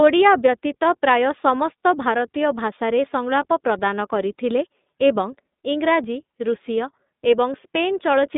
ଓଡ଼ିଆ ବ୍ୟତୀତ ପ୍ରାୟ ସମସ୍ତ ଭାରତୀୟ ଭାଷାରେ ସଂଳାପ ପ୍ରଦାନ କରିଥିଲେ ଏବଂ ଇଂରାଜୀ, ରୁଷୀୟ ଏବଂ ସ୍ପେନ୍